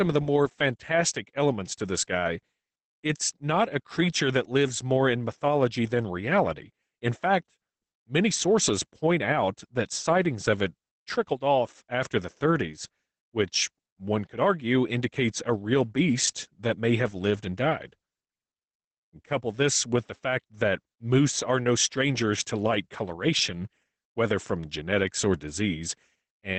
of the more fantastic elements to this guy, it's not a creature that lives more in mythology than reality. In fact, many sources point out that sightings of it trickled off after the 30s, which one could argue indicates a real beast that may have lived and died. Couple this with the fact that moose are no strangers to light coloration, whether from genetics or disease,